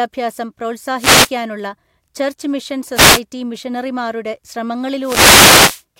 പ്രോൽസാഹിപ്പിക്കാനുള്ള church mission society മിഷനറിമാരുടെ ശ്രമങ്ങളിലൂടെയാണ്